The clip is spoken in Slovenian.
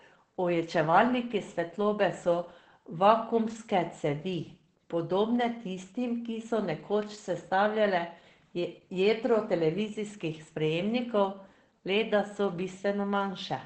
Ojačevalniki svetlobe so vakuumske cevi, podobne tistim, ki so nekoč sestavljale jedro televizijskih sprejemnikov, le da so bistveno manjše.